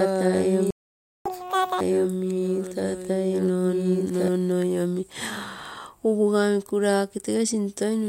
omi tatai omi, nonoi omi, tatainonoiomi upugamiku lake tege sinto toi